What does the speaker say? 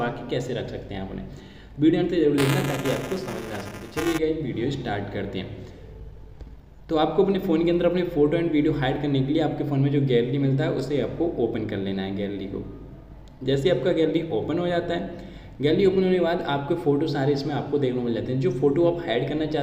के कैसे रख सकते हैं अपने वीडियो अंत जरूर देखना ताकि आपको समझ में आ सके तो चलिए गाइज वीडियो स्टार्ट करते हैं तो आपको अपने फ़ोन के अंदर अपने फ़ोटो एंड वीडियो हाइड करने के लिए आपके फ़ोन में जो गैलरी मिलता है उसे आपको ओपन कर लेना है गैलरी को जैसे आपका गैलरी ओपन हो जाता है गैलरी ओपन होने के बाद आपके फ़ोटो सारे इसमें आपको देखने को मिल जाते हैं जो फ़ोटो आप हाइड करना